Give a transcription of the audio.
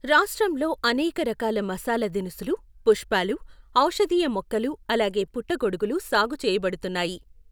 రాష్ట్రంలో అనేక రకాల మసాలా దినుసులు, పుష్పాలు, ఔషధీయ మొక్కలు, అలాగే పుట్టగొడుగులు సాగు చేయబడుతున్నాయి.